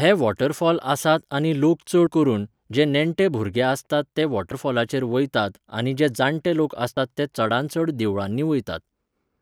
हे waterfall आसात आनी लोक चड करून, जे नेणटे भुरगे आसतात ते वॉटरफॉलाचेर वयतात आनी जे जाणटे लोक आसतात ते चडांत चड देवळांनी वयतात.